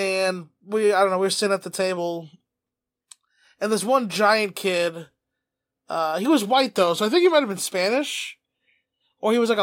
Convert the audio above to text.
and we I don't know we were sitting at the table, and this one giant kid. Uh, he was white though, so I think he might have been Spanish, or he was like a